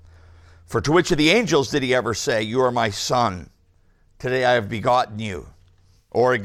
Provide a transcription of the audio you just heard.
For to which of the angels did he ever say, You are my son, today I have begotten you? Or